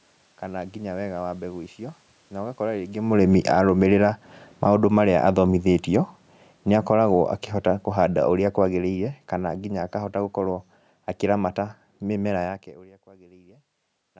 kana nginya wega wa mbegũ icio, na ũgakora rĩngĩ mũrĩmi arũmĩrĩra maũndũ marĩa athomithĩtio nĩ akoragwo akũhanda ũrĩa kwagĩrĩire , kana nginya akahota gũkorwo akĩramata mĩmera yake ũrĩa kwagĩrĩire, na